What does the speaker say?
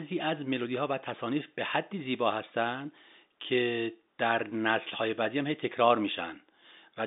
از ملودی ها و تصانیف به حدی زیبا هستند که در نسل های بعدی هم هی تکرار میشن و